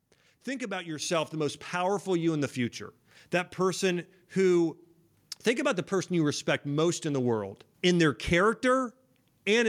Think about yourself, the most powerful you in the future. That person who, think about the person you respect most in the world, in their character and